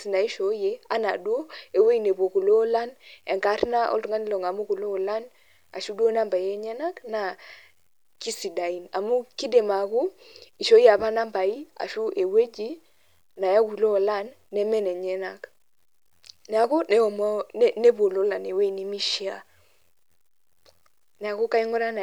naishooyie, anaduo ewoi nepuo kulo olan, enkarna oltung'ani long'amu kulo olan, ashu duo nambai enyanak, naa kisidain. Amu kidim aku, ishooyie apa nambai ashu ewueji neyai kulo olan, nemenenyenak. Neeku, nepuo lolan ewueji nimishaa. Neeku kaing'uraa